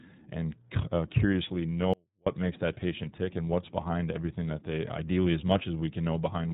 and uh, curiously know what makes that patient tick and what's behind everything that they ideally as much as we can know behind